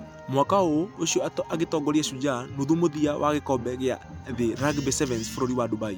Mwaka ũũ ũcio agĩtongoria shujaa .....nuthu mũthia wa gĩkobe gĩa thĩ rugby sevens bũrũri wa dubai.